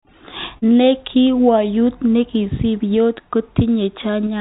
Ne kokwoutyet nekisibi yon kityeme chanjanani?